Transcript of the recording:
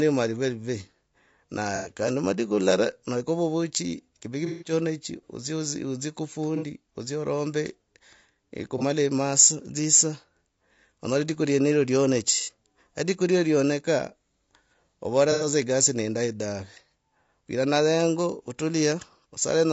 lienelo ma live livi. Kandi madiku lilala na kava ovuohi kibigibigi choneche odzie zi odzie kufundi, odzie orombe, ekumala emasi, dzi saa onyora lidiku lienelo lionechi. Lidiku iyo lionekaa ovoraa sasa egasi neindahi dave. Wivana dza hango oturuya. Osale